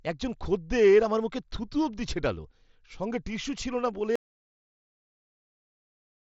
একজন খদ্দের আমার মুখে থুতু অবধি ছেটাল। সঙ্গে টিস্যু ছিলনা না বলে